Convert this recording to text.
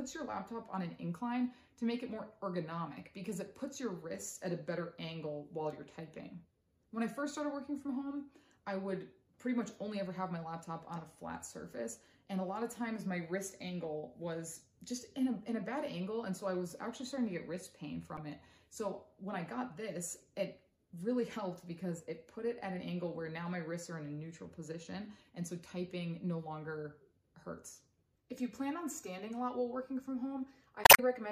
puts your laptop on an incline to make it more ergonomic because it puts your wrists at a better angle while you're typing. When I first started working from home, I would pretty much only ever have my laptop on a flat surface. And a lot of times my wrist angle was just in a, in a bad angle. And so I was actually starting to get wrist pain from it. So when I got this, it really helped because it put it at an angle where now my wrists are in a neutral position. And so typing no longer hurts. If you plan on standing a lot while working from home, I highly recommend